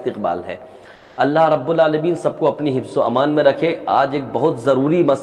इस्तबाल है अल्लाह रब्बुलमीन सबको अपनी हिफ्स अमान में रखे आज एक बहुत ज़रूरी